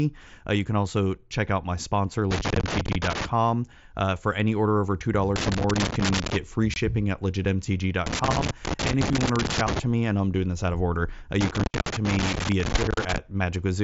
Uh, you can also check out my sponsor, legitmtg.com. Uh, for any order over $2 or more, you can get free shipping at legitmtg.com. And if you want to reach out to me, and I'm doing this out of order, uh, you can reach out to me via Twitter at magicwazubi,